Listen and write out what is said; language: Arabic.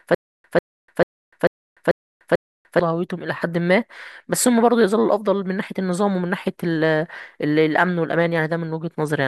هويتهم الى حد ما بس هم برضه يظلوا الافضل من ناحية النظام ومن ناحية ال ال الامن والامان يعني ده من وجهة نظري